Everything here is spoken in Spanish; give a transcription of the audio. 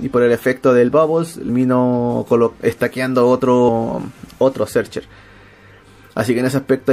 y por el efecto del Bubbles le termino estaqueando otro, otro Searcher. Así que en ese aspecto